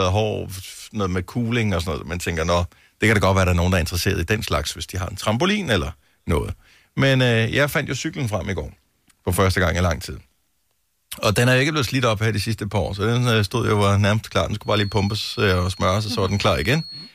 hår, noget med cooling og sådan noget. Man tænker, nå, det kan da godt være, at der er nogen, der er interesseret i den slags, hvis de har en trampolin eller noget. Men øh, jeg fandt jo cyklen frem i går, for første gang i lang tid. Og den er jo ikke blevet slidt op her de sidste par år, så den øh, stod jo var nærmest klar. Den skulle bare lige pumpes øh, og smøres, og så var den klar igen.